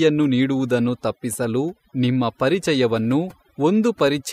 ನೀಡುವುದನ್ನು ತಪ್ಪಿಸಲು ನಿಮ್ಮ ಪರಿಚಯವನ್ನು ಒಂದು